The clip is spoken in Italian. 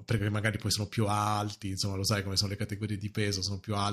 perché magari poi sono più alti, insomma, lo sai come sono le categorie di peso, sono più alti,